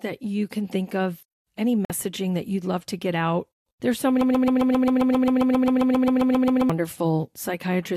that you can think of any messaging that you'd love to get out? There's so many wonderful psychiatrists